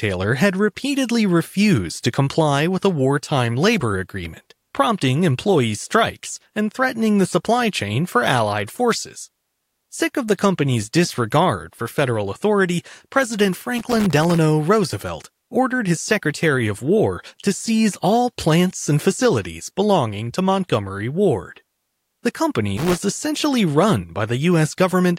retailer had repeatedly refused to comply with a wartime labor agreement, prompting employee strikes and threatening the supply chain for Allied forces. Sick of the company's disregard for federal authority, President Franklin Delano Roosevelt ordered his Secretary of War to seize all plants and facilities belonging to Montgomery Ward. The company was essentially run by the U.S. government